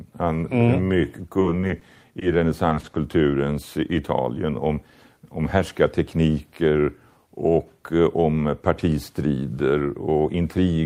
Han mm. är mycket kunnig i renässanskulturens Italien om, om härskartekniker och eh, om partistrider och intriger.